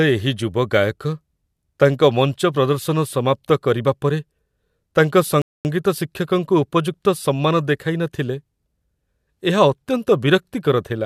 ଏହି ଯୁବ ଗାୟକ ତାଙ୍କ ମଞ୍ଚ ପ୍ରଦର୍ଶନ ସମାପ୍ତ କରିବା ପରେ ତାଙ୍କ ସଙ୍ଗୀତ ଶିକ୍ଷକଙ୍କୁ ଉପଯୁକ୍ତ ସମ୍ମାନ ଦେଖାଇନଥିଲେ, ଏହା ଅତ୍ୟନ୍ତ ବିରକ୍ତିକର ଥିଲା